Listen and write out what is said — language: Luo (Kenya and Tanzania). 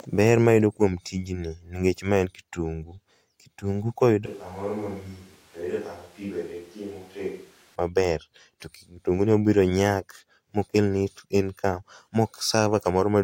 Ber mayudo kuom tijni nikech mae en kitungu. Kitungu koyudo kamoro ma miyo toyudo pii bende nitie motegno maber, to kitungu ni obiro nyak mokelni income mo sava kamor